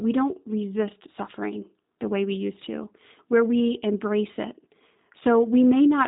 we don't resist suffering the way we used to, where we embrace it. So we may not